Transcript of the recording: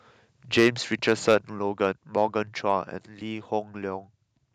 James Richardson Logan Morgan Chua and Lee Hoon Leong